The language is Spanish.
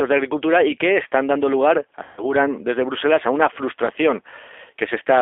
de Agricultura y que están dando lugar, aseguran desde Bruselas, a una frustración que se está